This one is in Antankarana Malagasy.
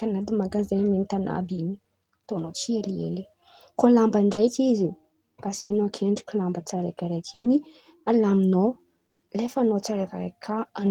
an̈aty magazin entan̈a àby in̈y, ataon̈ao tsihelihely, kô lamba ndraiky izy pasean̈ao